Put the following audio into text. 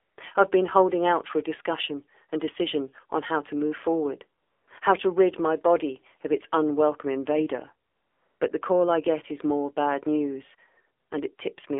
I've been holding out for a discussion and decision on how to move forward, how to rid my body of its unwelcome invader. But the call I get is more bad news, and it tips me